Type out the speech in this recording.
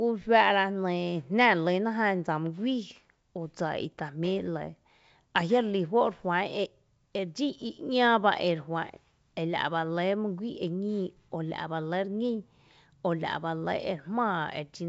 faa´ra jná relýna jan dsa mý guíi o dsa i ta jmí’ lɇ, ajia’ relí juó’ re fá’n ere dxín í’ ‘ñáá bá ere juá’n e la’ lɇ mý guíi eñii o la’ ba re lɇ re ñín o la’ ba re lɇ ere jmáá ere dxína